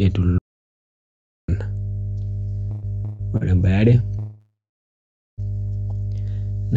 etulo Ore em'bae eare